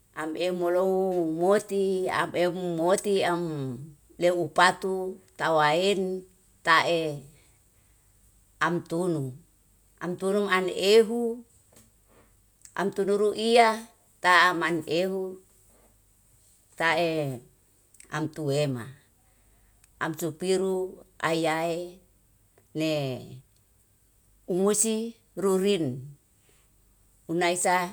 Amemu lou moti amemu moti amleu patu tawaen tae amtun, amtunu an ehu amtunu ruia taaman ehu tae amtuema. Amtupiru aiyae ne umusi rurin unaesa